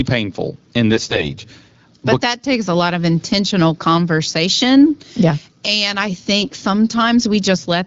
painful in this stage. But Look, that takes a lot of intentional conversation. Yeah. And I think sometimes we just let